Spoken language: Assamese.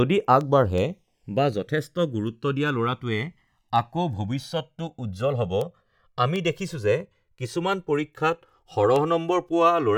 যদি আগবাঢ়ে বা যথেষ্ট গুৰুত্ব দিয়া ল'ৰাটোৱে আক ভৱিষ্যতটো উজ্জল হ'ব আমি দেখিছোঁ যে কিছুমান পৰীক্ষাত সৰহ নম্বৰ পোৱা